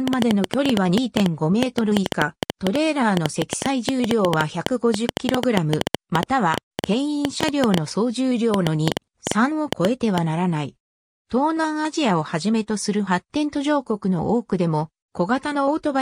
までの距離は2.5メートル以下、トレーラーの積載重量は 150kg、または牽引車両の総重量の2、3を超えてはならない。東南アジアをはじめとする発展途上国の多くでも、小型のオートバ